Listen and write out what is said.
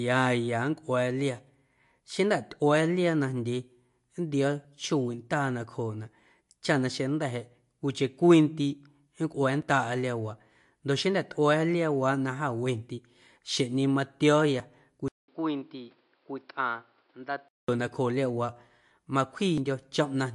ya ya nncꞌua̱a̱ liaa xeⁿjnda̱ tyꞌua̱a̱ liaa najndyee nntio̱o̱ chjoowiꞌ ndaa nacjooꞌnaꞌ chaꞌ na xeⁿjnda̱ jeꞌ cwiicheⁿ cwii ndiiꞌ nncꞌua̱a̱ndaꞌa liaawaaꞌ ndoꞌ xeⁿjnda̱ tyꞌua̱a̱ liaawaaꞌ na jaawendiꞌ xjeⁿꞌñeeⁿ matio̱o̱ya cwiicheⁿ cwii ndiiꞌ cwitꞌaaⁿ ndaatioo nacjooꞌ liaawaaꞌ macwjiiꞌndyo̱ chomꞌ